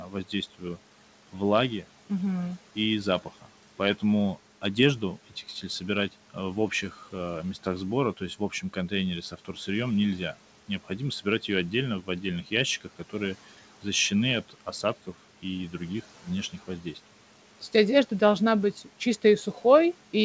воздействию влаги угу. и запаха. Поэтому одежду и текстиль собирать э, в общих э, местах сбора, то есть в общем контейнере со вторсырьем нельзя. Необходимо собирать ее отдельно в отдельных ящиках, которые защищены от осадков и других внешних воздействий. То есть одежда должна быть чистой и сухой,